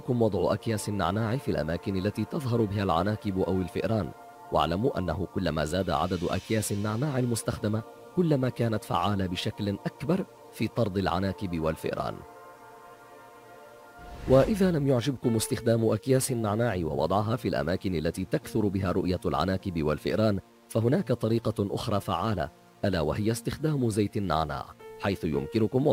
وضع أكياس النعناع في الأماكن التي تظهر بها العناكب أو الفئران واعلموا أنه كلما زاد عدد أكياس النعناع المستخدمة كلما كانت فعالة بشكل أكبر في طرد العناكب والفئران وإذا لم يعجبكم استخدام أكياس النعناع ووضعها في الأماكن التي تكثر بها رؤية العناكب والفئران فهناك طريقة أخرى فعالة ألا وهي استخدام زيت النعناع حيث يمكنكم